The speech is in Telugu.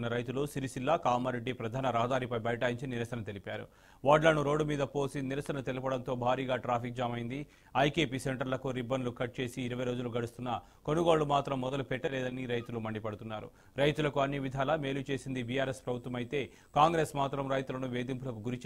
రైతులు సిరిసిల్ల కామారెడ్డి ప్రధాన రహదారిపై బైఠాయించి నిరసన తెలిపారు వడ్లను రోడ్డు మీద పోసి నిరసన తెలపడంతో భారీగా ట్రాఫిక్ జామ్ అయింది ఐకేపీ సెంటర్లకు రిబ్బన్లు కట్ చేసి ఇరవై రోజులు గడుస్తున్నా కొనుగోళ్లు మాత్రం మొదలు పెట్టలేదని రైతులు మండిపడుతున్నారు రైతులకు అన్ని విధాలా మేలు చేసింది బీఆర్ఎస్ ప్రభుత్వం అయితే కాంగ్రెస్ మాత్రం రైతులను వేధింపులకు గురి